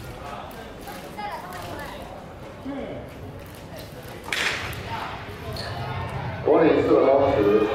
嗯，广陵市老师，